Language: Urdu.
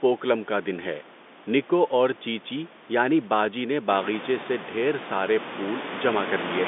پوکلم کا دن ہے۔ نِکو اور چیچی یعنی باجی نے باغیچے سے ڈھیر سارے پھول جمع کر لیے